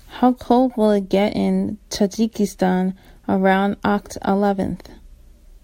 How cold will it get in Tajikistan around oct. eleventh?